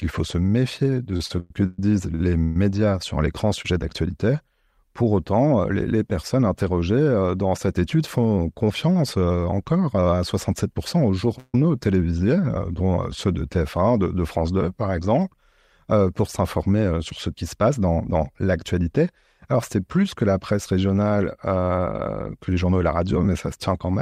qu'il faut se méfier de ce que disent les médias sur les grands sujets d'actualité. Pour autant, les, personnes interrogées euh, dans cette étude font confiance encore à 67% aux journaux télévisés, dont ceux de TF1, de, France 2 par exemple, pour s'informer sur ce qui se passe dans l'actualité. Alors, c'était plus que la presse régionale, euh, que les journaux et la radio, mais ça se tient quand